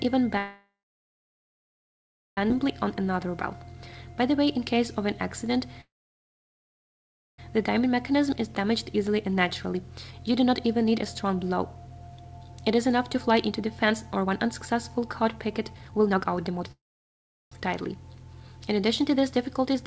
even bend simply on another valve. By the way, in case of an accident, the timing mechanism is damaged easily and naturally. You do not even need a strong blow. It is enough to fly into the fence or one unsuccessful caught picket will knock out the motor tightly. In addition to these difficulties,